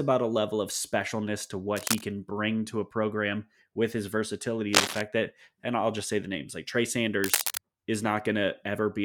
about a level of specialness to what he can bring to a program with his versatility the fact that and i'll just say the names like trey sanders is not going to ever be